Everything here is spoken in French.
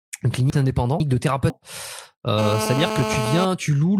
une clinique de thérapeute indépendants. C'est-à-dire que tu viens, tu loues